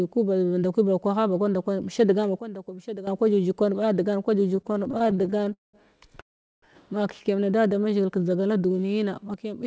ku ba au ba kwaha ba kwanda kwa bisha degan kwaw jujig kwan ɓa degan ma kithkiyamna da da mazhigil ma kiyam ɓish gan kədegiti dagala